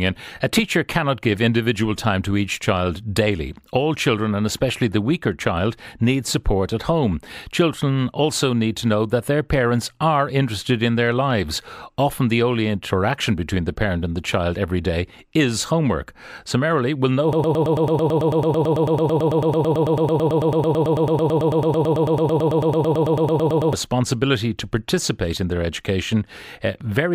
in. A teacher cannot give individual time to each child daily. All children, and especially the weaker child, need support at home. Children also need to know that their parents are interested in their lives. Often the only interaction between the parent and the child every day is homework. Summarily, will no responsibility to participate in their education. Uh, very